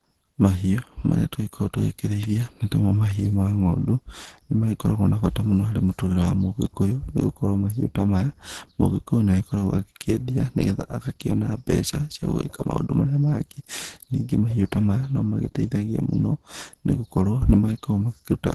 Mahiũ marĩa tũgĩkoragwo tũgĩkĩrĩithia nĩmo ta mahiũ ma ng'ondu nĩ magĩkoragwo na bata mũno harĩ mũtũrĩre wa mũgĩkũyũ nĩ gũgĩkorwo mahiũ ta maya mũgĩkũyũ nĩ akoragwo akĩendia nĩgetha agakĩona mbeca cia gũgĩka maũndũ marĩa mangĩ, ningĩ mahiũ ta maya no magĩteithagĩa mũno nĩ gũkorwo nĩmagĩkoragwo makĩruta